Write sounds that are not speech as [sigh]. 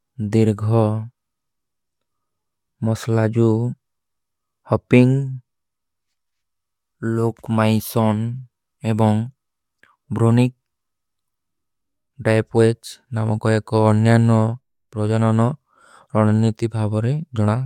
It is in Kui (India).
ଦିର୍ଘହ ମସଲାଜୂ ହପିଂଗ। [hesitation] ଲୋକ ମାଈ ସୌନ ଏବଂଗ [hesitation] ବ୍ରୋନିକ ଡୈପ ଵେଚ ନାମୋଂ। କୋ ଏକ ଅନ୍ଯାନୋଂ ପ୍ରୋଜାନାନୋଂ ରଣନିତି ଭାବରେ ଜଣା